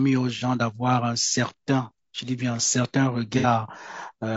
aux gens d'avoir un certain, je dis bien un certain regard euh,